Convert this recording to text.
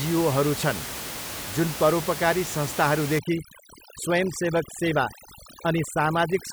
एनजिओहरू छन् जुन परोपकारी संस्थाहरूदेखि स्वयंसेवक सेवा अनि सामाजिक